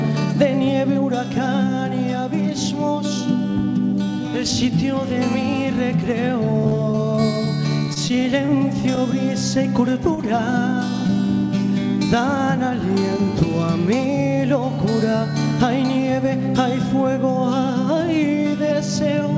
de nieve, huracán y abismos el sitio de mi recreo silencio, brisa y cordura dan aliento a mi locura hay nieve, hay fuego, hay deseo